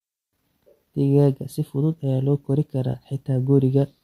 Digaagga si fudud ayaa loo kori karaa xitaa guriga.